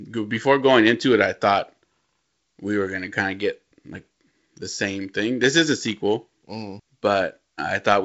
before going into it, I thought we were gonna kind of get like the same thing. This is a sequel, mm. but I thought